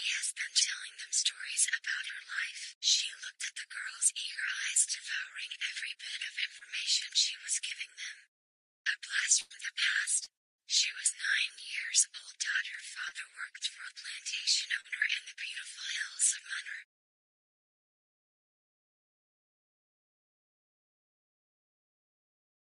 has been telling them stories about her life. She looked at the girls' eager eyes, devouring every bit of information she was giving them. A blast from the past. She was nine years old. Her father worked for a plantation owner in the beautiful hills of Munnar.